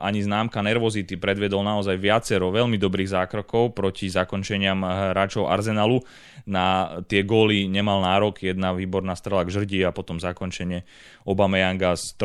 ani známka nervozity. Predvedol naozaj viacero veľmi dobrých zákrokov proti zakončeniam hráčov Arsenalu. Na tie góly nemal nárok, jedna výborná strela k žrdi a potom zakončenie Obameyanga z